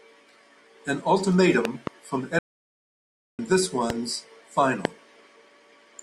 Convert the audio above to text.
An ultimatum from and this one's final!